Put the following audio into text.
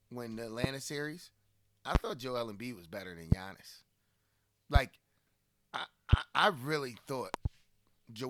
when the Atlanta series, I thought Joe Embiid was better than Giannis. Like, I, I, I really thought